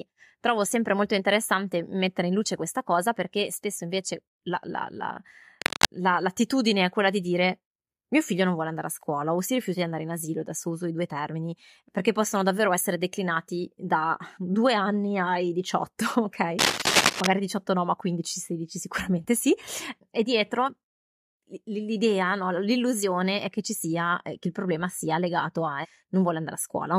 trovo sempre molto interessante mettere in luce questa cosa perché spesso invece la, la, la, la, l'attitudine è quella di dire mio figlio non vuole andare a scuola o si rifiuta di andare in asilo, adesso uso i due termini, perché possono davvero essere declinati da due anni ai 18, ok? Magari 18 no, ma 15-16 sicuramente sì. E dietro l'idea, no, l'illusione è che ci sia, eh, che il problema sia legato a non vuole andare a scuola o